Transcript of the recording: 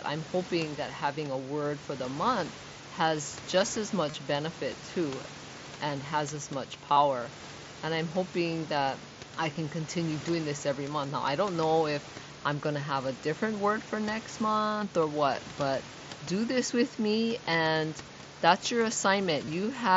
I'm hoping that having a word for the month has just as much benefit too and has as much power. And I'm hoping that I can continue doing this every month. Now, I don't know if I'm going to have a different word for next month or what, but do this with me and that's your assignment. You have